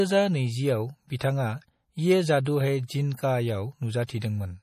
2020 आव बिथाङा ये जादू है जिन्न काआव नुजाथिदोंमोन।